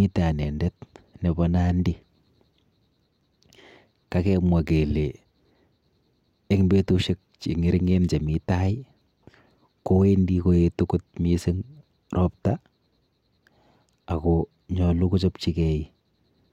anendet nepo Nandi. Kakemwa kele eng betushek cheng'ering'en chemi tai kowendi koetu kot mising ropta ako nyolu kochopchigei